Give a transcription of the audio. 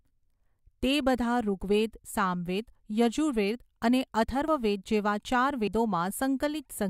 તે બધા ૠગ્વેદ સામવેદ યજૂર્વેદ અને અથર્વવેદ જેવા ચાર વેદોમાં સંકલિત